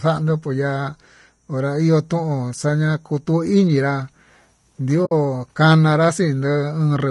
xanduu apoyar, onra iyo'o tuun xaña koto inyé ya'a nrió kananrá xindó han